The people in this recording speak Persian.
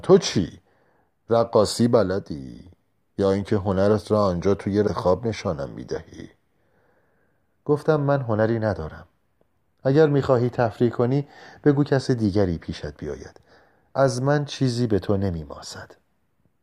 تو چی؟ رقاسی بلدی؟ یا اینکه هنرت را آنجا توی رخت خواب نشانم میدهی؟ گفتم من هنری ندارم اگر میخواهی تفریح کنی بگو کس دیگری پیشت بیاید از من چیزی به تو نمیماسد